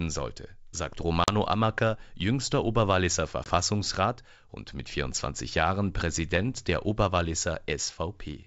sollte, sagt Romano Amacker, jüngster Oberwalliser Verfassungsrat und mit 24 Jahren Präsident der Oberwalliser SVP.